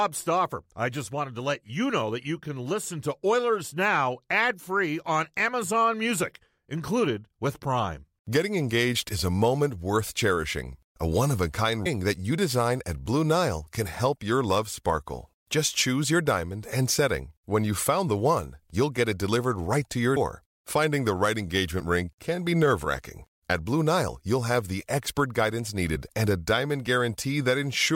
Stauffer. I just wanted to let you know that you can listen to Oilers Now ad free on Amazon Music, included with Prime. Getting engaged is a moment worth cherishing. A one of a kind ring that you design at Blue Nile can help your love sparkle. Just choose your diamond and setting. When you've found the one, you'll get it delivered right to your door. Finding the right engagement ring can be nerve wracking. At Blue Nile, you'll have the expert guidance needed and a diamond guarantee that ensures